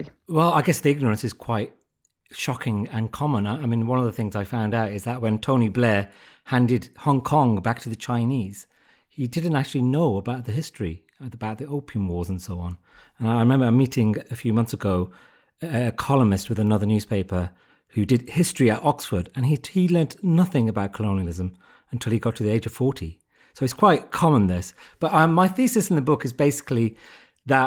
Well, I guess the ignorance is quite shocking and common. I, mean, one of the things I found out is that when Tony Blair handed Hong Kong back to the Chinese, he didn't actually know about the history about the opium wars and so on. And I remember a meeting a few months ago, a columnist with another newspaper who did history at Oxford, and he he learnt nothing about colonialism until he got to the age of forty. So it's quite common this. But um, my thesis in the book is basically that